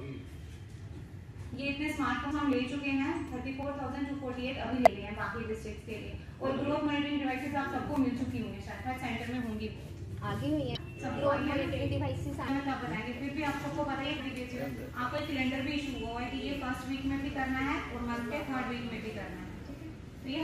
ये इतने स्मार्टफोन्स तो हम ले चुके हैं thirty four thousand two forty eight अभी लिए हैं बाकी डिस्ट्रिक्ट के लिए और ग्रोथ मॉनिटरिंग डिवाइसेस आप सबको मिल चुकी होंगी शायद सेंटर में होंगी आगे हुई ग्रोथ बताएंगे फिर भी आप सबको पता है कम्युनिटी बेस्ड आपको एक भी इशू हुआ है कि ये फर्स्ट वीक में भी करना है और मंथ के थर्ड वीक में भी करना है तो ये